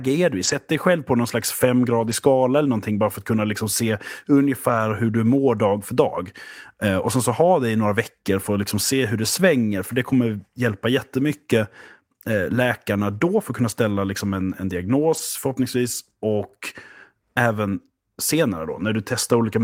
är du i. Sätt dig själv på någon slags femgradig skala eller någonting bara för att kunna liksom se ungefär hur du mår dag för dag. Eh, och sen så ha det i några veckor för att liksom se hur det svänger, för det kommer hjälpa jättemycket eh, läkarna då för att kunna ställa liksom en, en diagnos förhoppningsvis och även senare då, när du testar olika